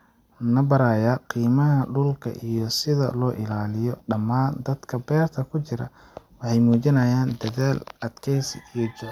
na barayaa qiimaha dhulka iyo sida loo ilaaliyo. Dhammaan dadkan beerta ku jira waxay muujinayaan dadaal, adkeysi, iyo